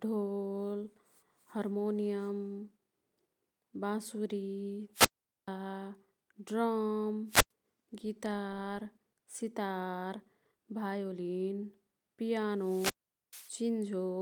ढोल, हार्मोनियम, बाँसुरी, drum, guitar, sitar, violin, piano, चिन्झो,